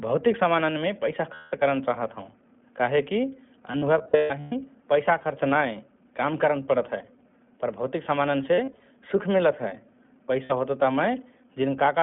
भौतिक सामानन्मे पैसा करन चाहत हओं । काहेकि अनुभवके ताहिँ पैसा खर्च नाए काम करन पडत हए । पर भौतिक सामाननसे सुख मिलत